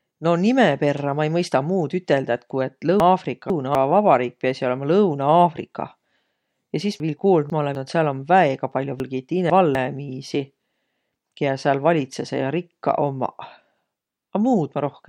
No nime perrä ma ei mõistaq muud üteldäq, et ku et Lõunõ-Afriga vabariik piäsiq olõma Lõunõ-Afrikah. Ja sis ma olõ viil kuuldnuq, et sääl om väega pall'o valgit inemiisi, kä sääl valitsõsõq ja rikkaq ommaq.